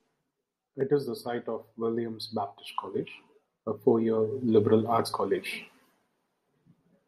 It is the site of Williams Baptist College, a four-year liberal arts college.